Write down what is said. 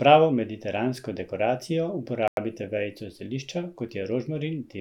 pravo mediteransko dekoracijo uporabite vejico zelišča, kot je rožmarin,